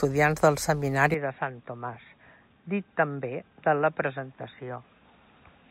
estudiants del seminari de Sant Tomàs, dit també de la Presentació.